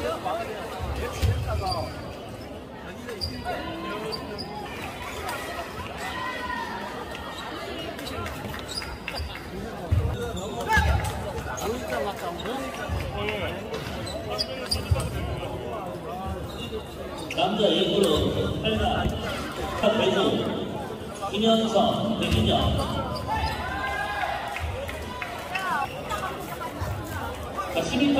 남자 일부러 룹 8강 배구 김현성, 백인영 시민강